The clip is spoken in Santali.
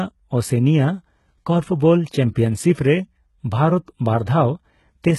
ᱮᱥᱤᱭᱟᱼᱳᱥᱮᱱᱤᱭᱟ ᱠᱚᱨᱯᱷᱵᱚᱞ ᱪᱮᱢᱯᱤᱭᱟᱱᱥᱤᱯ ᱨᱮ ᱵᱷᱟᱨᱚᱛ ᱵᱟᱨᱫᱷᱟᱣ